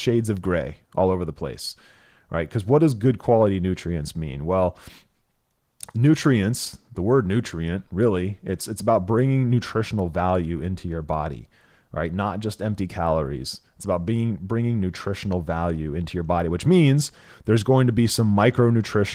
shades of gray all over the place. Right? Cuz what does good quality nutrients mean? Well, nutrients, the word nutrient, really, it's it's about bringing nutritional value into your body, right? Not just empty calories. It's about being bringing nutritional value into your body, which means there's going to be some micronutritional